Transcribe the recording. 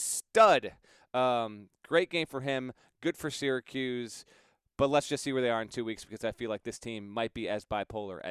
stud. Um, great game for him. Good for Syracuse. But let's just see where they are in two weeks because I feel like this team might be as bipolar